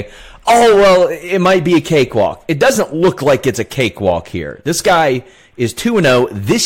oh, well, it might be a cakewalk. It doesn't look like it's a cakewalk here. This guy is 2 0 this